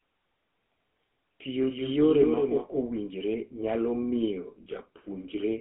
Tiyo gi yore maok owinjore nyalo miyo japuonjre